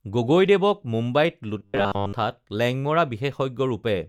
গগৈদেৱক মুম্বাইত লুটেৰা সন্থাত লেঙমৰা বিশেষজ্ঞ ৰূপে